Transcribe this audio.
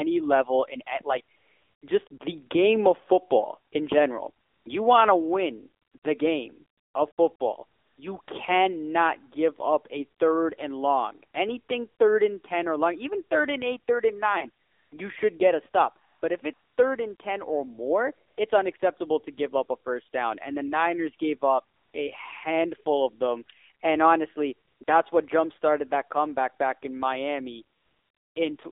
any level and at like just the game of football in general. You want to win the game of football you cannot give up a third and long. Anything third and 10 or long, even third and eight, third and nine, you should get a stop. But if it's third and 10 or more, it's unacceptable to give up a first down. And the Niners gave up a handful of them. And honestly, that's what jump started that comeback back in Miami in